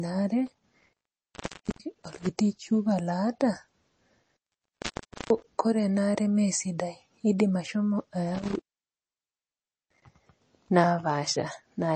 inaare olkiti chupa loata kore enaare meesidai eidim ashomo ayau naapaasha